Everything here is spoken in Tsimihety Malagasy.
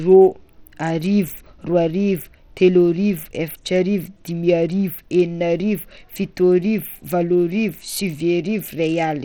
Zero, arivo, roarivo, teloarivo, efatrarivo, dimarivo, eniniarivo, fitoarivo, valoarivo, siviarivo, ray